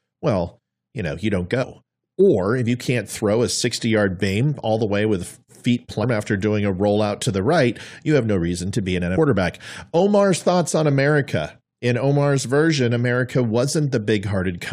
well, you know, you don't go. Or if you can't throw a 60 yard beam all the way with feet planted after doing a rollout to the right, you have no reason to be an NFL quarterback. Omar's thoughts on America. In Omar's version, America wasn't the big hearted